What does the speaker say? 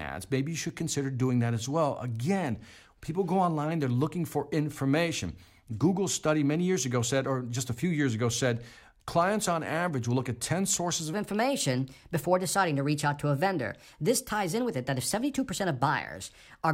ads, maybe you should consider doing that as well. Again, people go online, they're looking for information. Google's study many years ago said, or just a few years ago said, Clients on average will look at 10 sources of information before deciding to reach out to a vendor. This ties in with it that if 72% of buyers are